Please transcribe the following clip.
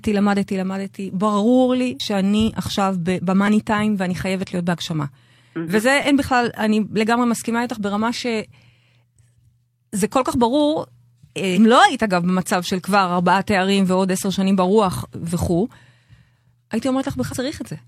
למדתי, למדתי, ברור לי שאני עכשיו במאני טיים ואני חייבת להיות בהגשמה. וזה אין בכלל, אני לגמרי מסכימה איתך ברמה ש... זה כל כך ברור, אה, אם לא היית, אגב, במצב של כבר ארבעה תארים ועוד עשר שנים ברוח וכו', הייתי אומרת לך, בכלל צריך את זה.